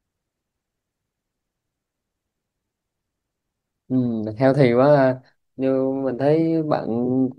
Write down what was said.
Ừ, healthy quá ha. Nhưng mình thấy bạn